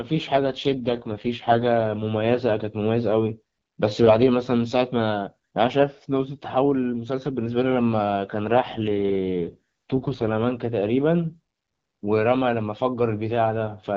فيش حاجة تشدك ما فيش حاجة مميزة كانت مميزة قوي بس بعدين مثلا من ساعة ما يعني أنا شايف نقطة تحول المسلسل بالنسبة لي لما كان راح لتوكو سلامانكا تقريبا ورمى لما فجر البتاع ده فأنا